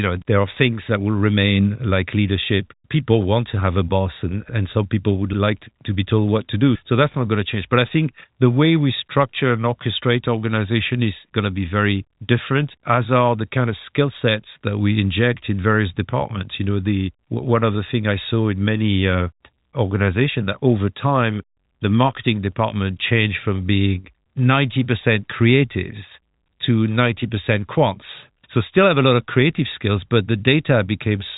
know there are things that will remain like leadership. People want to have a boss, and and some people would like to, to be told what to do. So that's not going to change. But I think the way we structure and orchestrate organization is going to be very different, as are the kind of skill sets that we inject in various departments. You know the one other thing I saw in many. Uh, organization that over time the marketing department changed from being 90% creatives to 90% quants. So still have a lot of creative skills, but the data became